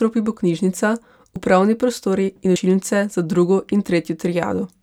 nadstropju bo knjižnica, upravni prostori in učilnice za drugo in tretjo triado.